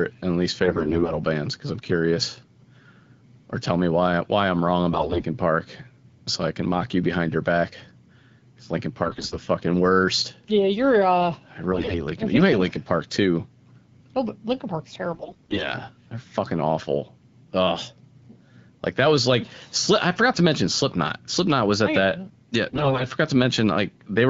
and least favorite new metal bands because I'm curious, or tell me why why I'm wrong about Linkin Park, so I can mock you behind your back. Because Linkin Park is the fucking worst. Yeah, you're. uh I really hate Linkin. You, you hate Linkin Park too. No, oh, but Linkin Park's terrible. Yeah, they're fucking awful. Ugh. Like that was like I forgot to mention Slipknot. Slipknot was at I that. Yeah, no, I forgot to mention like they were